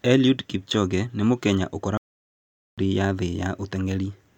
Eliud Kipchoge nĩ Mũkenya ũkoragwo ya thĩ ya ũteng'eri.